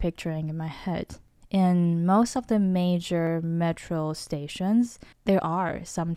picturing in my head, in most of the major metro stations, there are some